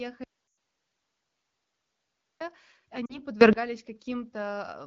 приехали они подвергались каким-то,